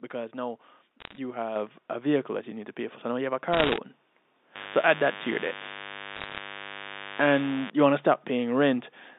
because now you have a vehicle that you need to pay for. So now you have a car loan. So add that to your debts. And you wanna stop paying rent